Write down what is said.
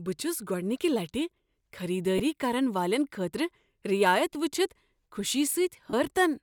بہٕ چھس گوٚڈنكہِ لٹہ خریدٲری کرن والٮ۪ن خٲطرٕ رعایت وٕچھتھ خوشی سۭتۍ حٲرتن۔